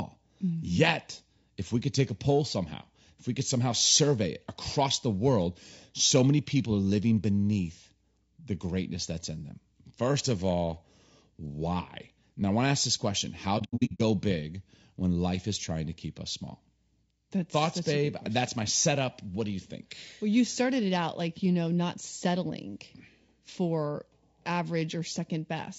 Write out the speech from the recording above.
Mm-hmm. Yet, if we could take a poll somehow, if we could somehow survey it across the world, so many people are living beneath the greatness that's in them. First of all, why? Now, I want to ask this question How do we go big when life is trying to keep us small? That's, Thoughts, babe? That's my setup. What do you think? Well, you started it out like, you know, not settling for average or second best.